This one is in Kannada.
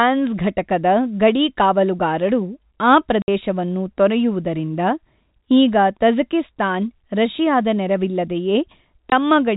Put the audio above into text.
ಪ್ಯಾಂಝ್ ಘಟಕದ ಗಡಿ ಕಾವಲುಗಾರರು ಆ ಪ್ರದೇಶವನ್ನು ತೊರೆಯುವುದರಿಂದ‌,ಈಗ ತಜಕಿಸ್ತಾನ್ ರಶಿಯಾದ ನೆರವಿಲ್ಲದೆಯೇ ತಮ್ಮ